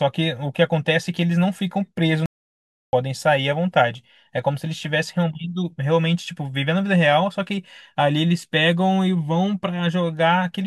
só que o que acontece é que eles não ficam presos podem sair à vontade. É como se eles estivessem realmente, realmente, tipo, vivendo a vida real, só que ali eles pegam e vão pra jogar aquele